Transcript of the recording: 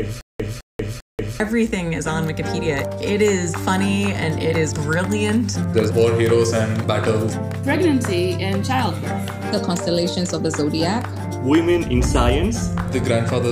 have. Everything is on Wikipedia. It is funny and it is brilliant. There's war heroes and battles, pregnancy and childbirth, the constellations of the zodiac, women in science, the grandfather's